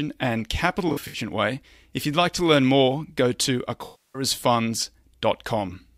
and capital efficient way. If you'd like to learn more, go to acquirersfunds.com.